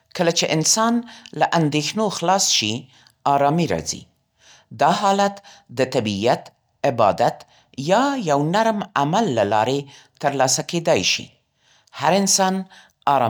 کله چې انسان له اندېښنو خلاص شي، آرامي راځي. دا حالت د طبیعت، عبادت یا یو نرم عمل له لارې ترلاسه کېدای شي. هر انسان